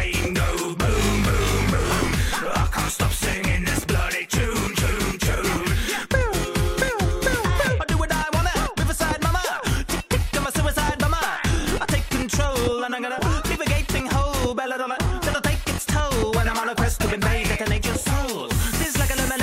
brain go boom, boom, boom. I can't stop singing this bloody tune, tune, tune. I do wanna, mama. suicide mama. I take control and I'm gonna Till I take its toll when I'm on a quest to invade.